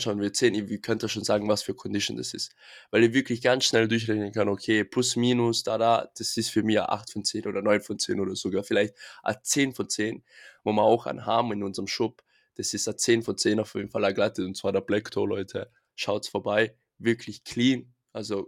anschauen wird, sehen, ihr könnt ja schon sagen, was für Condition das ist. Weil ich wirklich ganz schnell durchrechnen kann, okay, plus, minus, da, da, das ist für mich ein 8 von 10 oder 9 von 10 oder sogar vielleicht ein 10 von 10, wo wir auch einen haben in unserem Shop, das ist ein 10 von 10 auf jeden Fall ein glatte, und zwar der Black Toe, Leute, schaut's vorbei, wirklich clean, also